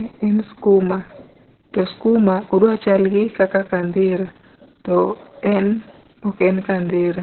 en skuma, to skuma odwa chal gi kaka kandhira, to en ok en kandhira.